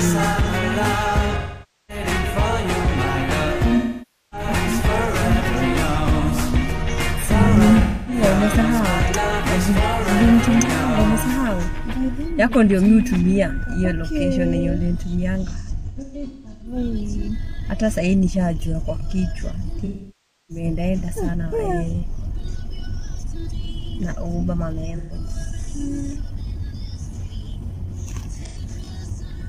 son, my love, umesahau, nilimtumia umesahau, yako ndio mi utumia hiyo location yenye ulinitumianga. Hata sahii nishajua kwa kichwa nimeendaenda sana hmm. wewe na Uber mameno